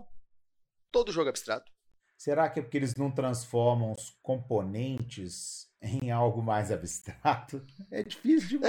todo jogo é abstrato. Será que é porque eles não transformam os componentes em algo mais abstrato? É difícil